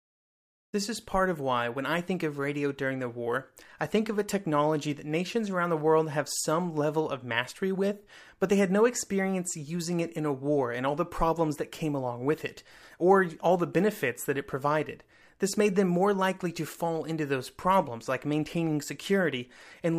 This is part of why, when I think of radio during the war, I think of a technology that nations around the world have some level of mastery with, but they had no experience using it in a war and all the problems that came along with it, or all the benefits that it provided. This made them more likely to fall into those problems, like maintaining security, and